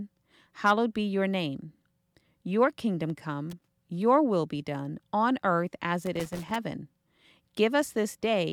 hallowed be your name. Your kingdom come, your will be done, on earth as it is in heaven. Give us this day